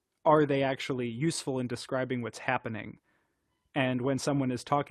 are they actually useful in describing what's happening? And when someone is talking